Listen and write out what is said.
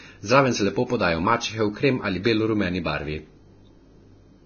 Zraven se lepo podajo mačehe v krem ali belo rumeni barvi.